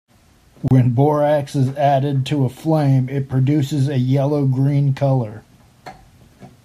When borax is added to a flame, it produces a yellow green color.